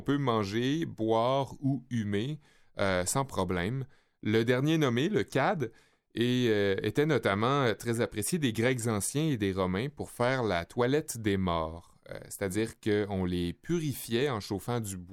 peut manger, boire ou humer euh, sans problème. Le dernier nommé, le cad, et, euh, était notamment très apprécié des Grecs anciens et des Romains pour faire la toilette des morts, c'est-à-dire qu'on les purifiait en chauffant du